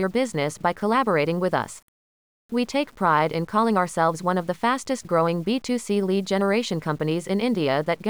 your business by collaborating with us. We take pride in calling ourselves one of the fastest growing B2C lead generation companies in India that